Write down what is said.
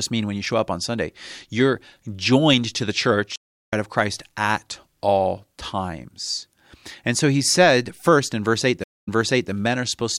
just mean when you show up on Sunday, you're joined to the church, bride of Christ at all times. And so he said, first in verse 8, the men are supposed